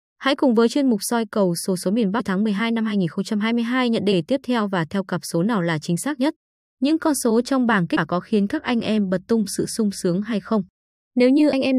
Hãy cùng với chuyên mục soi cầu số số miền Bắc tháng 12 năm 2022 nhận định về tiếp theo và theo cặp số nào là chính xác nhất. Những con số trong bảng kết quả có khiến các anh em bật tung sự sung sướng hay không? Nếu như anh em